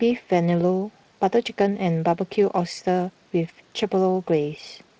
Beef Vindaloo Butter Chicken and Barbecued Oysters with Chipotle Glaze